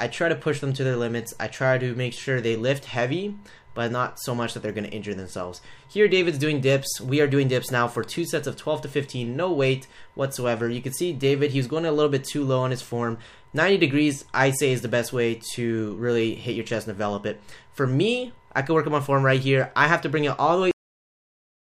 I try to push them to their limits. I try to make sure they lift heavy, but not so much that they're going to injure themselves. Here, David's doing dips. We are doing dips now for two sets of 12 to 15, no weight whatsoever. You can see David, he's going a little bit too low on his form. 90 degrees, I say, is the best way to really hit your chest and develop it. For me, I could work on my form right here. I have to bring it all the way